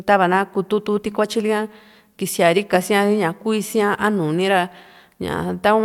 tava na kututu ti kuatyili ka kisiari kásiari ña ku isiaa a nuni ra ña tahua